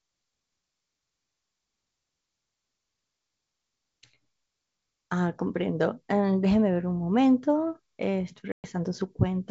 Ah, comprendo. Eh, déjeme ver un momento. Eh, estoy revisando su cuenta.